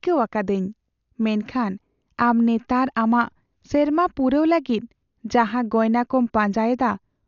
ᱟᱭᱠᱟᱹᱣ ᱟᱠᱟᱫᱟᱹᱧ, ᱢᱮᱱᱠᱷᱟᱱ ᱟᱢ ᱱᱮᱛᱟᱨ ᱟᱢᱟᱜ ᱥᱮᱨᱢᱟ ᱯᱩᱨᱟᱹᱣ ᱞᱟᱹᱜᱤᱫ ᱡᱟᱦᱟᱸ ᱜᱚᱭᱱᱟ ᱠᱚᱢ ᱯᱟᱸᱡᱟ ᱮᱫᱟ